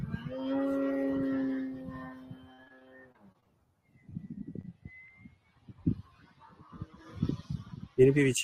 Vieni più